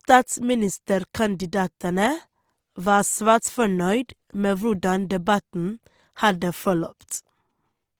statsministerkandidatene var svært fornøyd med hvordan debatten hadde forløpt.